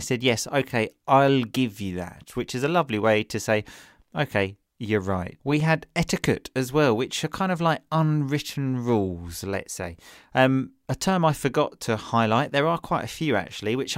said, Yes, okay, I'll give you that, which is a lovely way to say, Okay, you're right. We had etiquette as well, which are kind of like unwritten rules, let's say. Um, a term I forgot to highlight, there are quite a few actually, which